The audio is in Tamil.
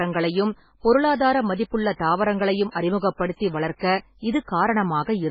தாவரங்களையும், பொருளாதார மதிப்புள்ள தாவரங்களையும் அறிமுகப்படுத்தி வளர்க்க இது காரணமாக